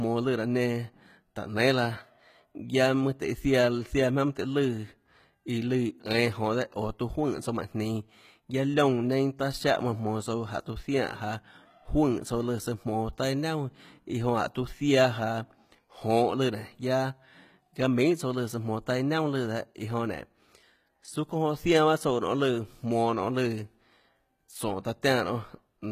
jmonå lùã raã nenã táhå nénâ laã guiaâ mønâ tøhê ziaã ziaã jmaønâ mønâ tøhê lùã iã lùã ænå jonhå ehâ oå tuã juønè tsouã mánhå jninå guiaâ liónã neinâ taâ siáhã manã jmonå tsouã jánhå tuã zianè jaå juønè tsouã lùã søã jmonå taâ iâ naunà iã onã jánhå tuã ziaã jaå jonhå lùã nénå guiaâ guiaâ minhà tsouã lùã søã jmonå taâ iâ naunà lùã dehâ iã jonã nénå suâ çounã jonã ziaã tsouã nonê lùã jmonå nonê lùã tsónå taã tiánã nonê